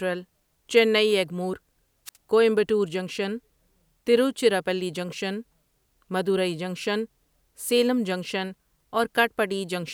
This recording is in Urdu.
Chennai Egmore, Coimbatore junction, Tiruchirappalli junction, Madurai junction, Salem junction اور کٹپاڈی جنکشن